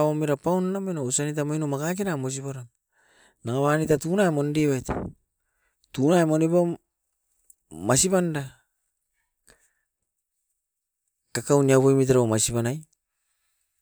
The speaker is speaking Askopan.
mera paun namenou osainita omain oma kakera mosiparam. Naua amit a tuna mondi uet, tuna monipam masi panda kakaunia omit era omaisi panai,